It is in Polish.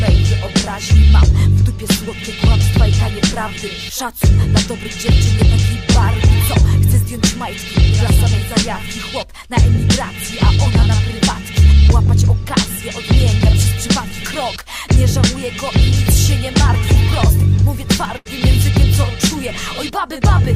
mej wyobraźni Mam w dupie słodkie kłamstwa i tanie prawdy Szacun dla dobrych dziewczyn, nie takiej barwy Co? Chcę zdjąć majtki dla samej zajawki Chłop na emigracji, a ona na prywatki Łapać okazję, odmienia przez przypadki krok Nie żałuję go,